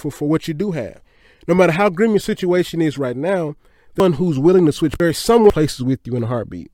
for what you do have no matter how grim your situation is right now, there is someone who's willing to switch places with you in a heartbeat.